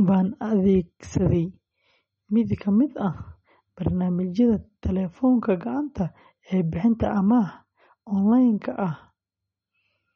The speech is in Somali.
baan adeegsaday mid ka mid ah barnaamijyada telefoonka gacanta ee bixiya amaah online ah,